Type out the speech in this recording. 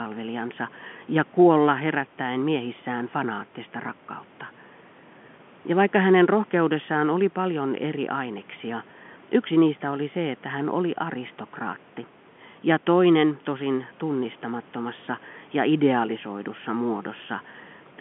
sotilaspalvelijansa ja kuolla herättäen miehissään fanaattista rakkautta. Ja vaikka hänen rohkeudessaan oli paljon eri aineksia, yksi niistä oli se, että hän oli aristokraatti ja toinen tosin tunnistamattomassa ja idealisoidussa muodossa